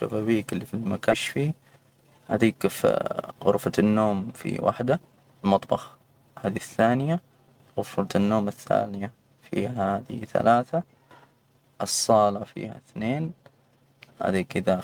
الشبابيك اللي في المكان عايش فيه هذيك في غرفة النوم في وحدة، المطبخ هذى الثانية، غرفة النوم الثانية في هذى ثلاثة. الصالة فيها إثنين، هذى كده